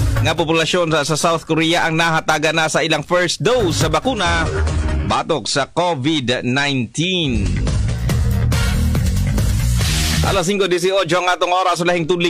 nga populasyon sa, sa South Korea ang nahataga na sa ilang first dose sa bakuna batok sa COVID-19. Alas 5.18 ang atong oras ulahing tudling